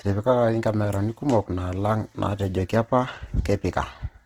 Etipikaki inkamerani kumok naalang' naatejoki apa kepika